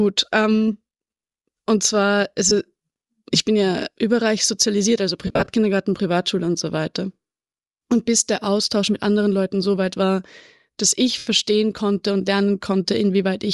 Gut. Ähm, und zwar, also ich bin ja überreich sozialisiert, also Privatkindergarten, Privatschule und so weiter. Und bis der Austausch mit anderen Leuten so weit war, dass ich verstehen konnte und lernen konnte, inwieweit ich